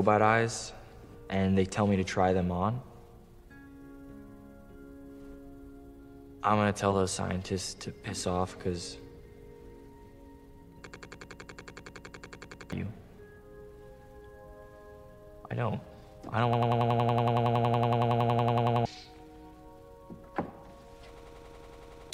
robot eyes and they tell me to try them on, I'm gonna tell those scientists to piss off, cause. Cause, you. I don't. I don't wanna